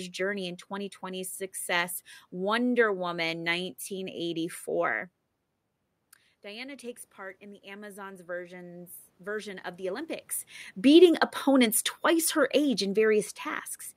journey in 2020's success, Wonder Woman 1984. Diana takes part in the Amazon's versions, version of the Olympics, beating opponents twice her age in various tasks.